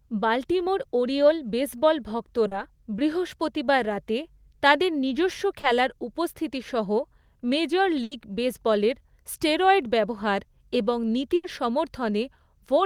Baltimore Oriole baseball ভক্তরা বৃহস্পতিবার রাতে তাদের নিজস্ব খেলার উপস্থিতি সহ মেজর লীগ বেসবলের স্টেরয়েড ব্যবহার এবং নীতির সমর্থনে ভোট